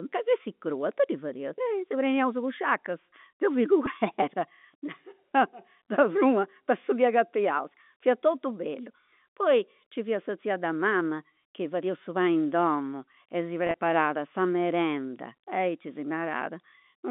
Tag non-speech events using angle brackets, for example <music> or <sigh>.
mancai fessit crua, ita ndi fadiat, si preniaus i' busciacas de figuera, <laughs> de pruna, de cussu chi agatiaus, fiat totu bellu, poi nci fiat sa tzia de mama chi fadiat su pani in domu e si preparat sa merenda, aici si narat,